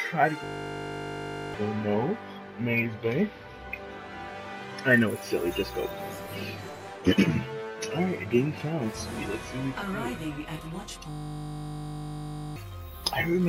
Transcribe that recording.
try to go everyone knows, May is Bay. I know it's silly, just go. Alright, game found, sweet, let's see. Arriving at watch point, I